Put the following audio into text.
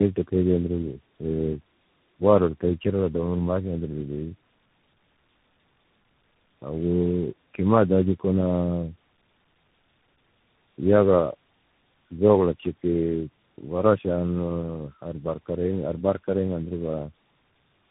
ru tekee jeenduruu ru waruu te ru cireraa dowimuu ru maaši yendirde bêi. Agu kimaa daa jikoo na yagaa tuzoo gora cikii garaši a unnu Arbarkarei ŋa Arbarkare ŋa indirigaa